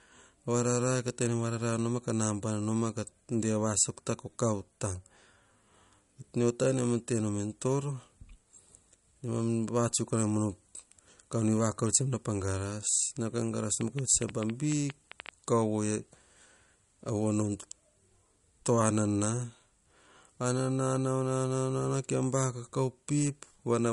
Tenenemam varara. Kanaba noma ka devasok taa. Kokav tank. mio taim nemam tenom en toro. Nemam ya tsoe vakavoeme vono kan jui vakav vori tsemam nauo en toro. Garas asema pa big kao vono to anana. Ananao na. Vakakau pip